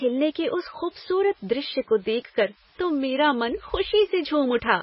खिलने के उस खूबसूरत दृश्य को देखकर तो मेरा मन खुशी से झूम उठा।